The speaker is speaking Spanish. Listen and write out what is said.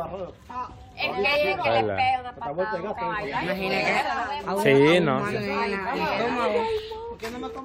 Es que es que le pega una patada. Imagínate. Sí, no. ¿Por qué no me